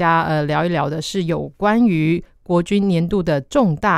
家呃聊一聊的是有关于国军年度的重大